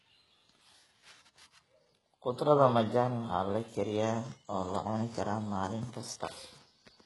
Khudradda majani waxaa la kariyaa oo la cuni karaa maalin kasta.